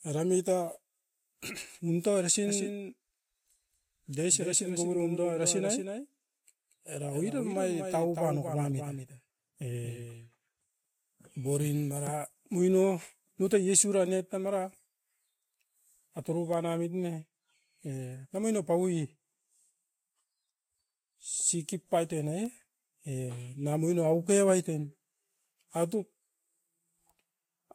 Era muita munto erasin deis erasin kopurondo erasinai. Era oiran mai ta upan okopaanoit e, era borin dara muino nutai yesu era aniait tamera, atoroan namit ne e naminu paui sikipait e ne, e namuino auke baiton. Autup